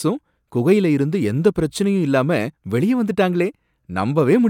குகையில இருந்து எந்தப் பிரச்சனையும் இல்லாம வெளிய வந்துட்டாங்களே, நம்பவே